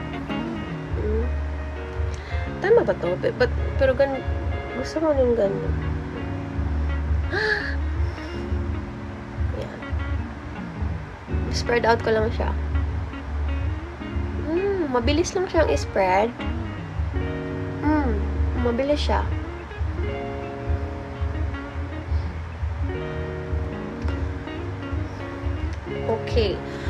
Hmm. Tama ba to? But, pero gan Masama rin ganun. Yan. Spread out ko lang siya. Mm, mabilis lang siyang spread. Mm, mabilis siya. Okay.